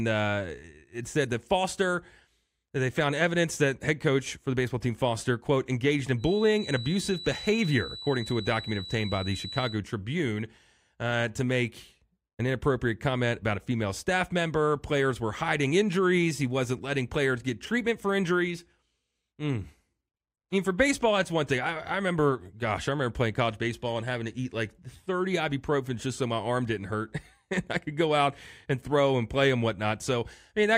uh, it said that Foster. They found evidence that head coach for the baseball team Foster, quote, engaged in bullying and abusive behavior, according to a document obtained by the Chicago Tribune, uh, to make an inappropriate comment about a female staff member. Players were hiding injuries. He wasn't letting players get treatment for injuries. Mm. I mean, for baseball, that's one thing. I, I, remember, gosh, I remember playing college baseball and having to eat like 30 ibuprofen just so my arm didn't hurt. I could go out and throw and play and whatnot. So, I mean, that